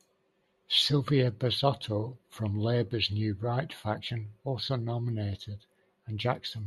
Silvia Barzotto, from Labor's "New Right" faction also nominated, and Jackson